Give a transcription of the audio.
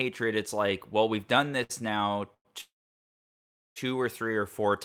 Hatred, it's like, well, we've done this now two or three or four